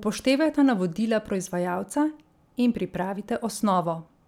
Upoštevajte navodila proizvajalca in pripravite osnovo.